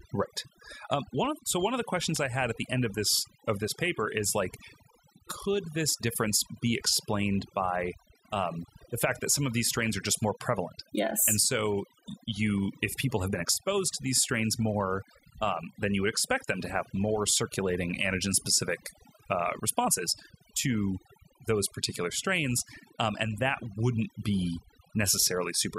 Right. Um, one of so one of the questions I had at the end of this of this paper is like, could this difference be explained by um, the fact that some of these strains are just more prevalent? Yes. And so you, if people have been exposed to these strains more, um, then you would expect them to have more circulating antigen specific uh, responses to those particular strains, um, and that wouldn't be necessarily super